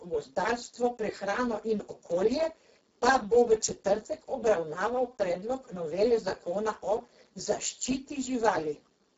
gozdarstvo, prehrano in okolje pa bo v četrtek obravnaval predlog novele zakona o zaščiti živali.